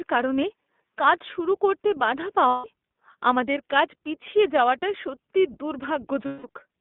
কারণে কাজ শুরু করতে বাধা পাওয়ায় আমাদের কাজ পিছিয়ে যাওয়াটা সত্যিই দুর্ভাগ্যজনক।